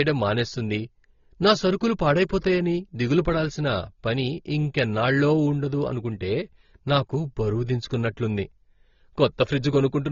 మానేస్తుంది, నా సరుకులు పాడయిపోతాయని దిగులు పడాల్సిన పని ఇంకెన్నాళ్ళో ఉండదు అనుకుంటే, నాకు బరువు దించేసుకున్నట్లుంది. కొత్త ఫ్రిజ్ కొనుక్కుంటున్నాను.